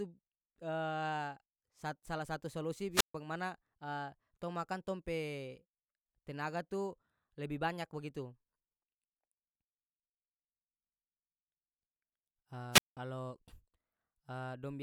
itu sat- salah satu solusi bagimana tong makan tong pe tenaga tu lebi banyak bagitu kalo dong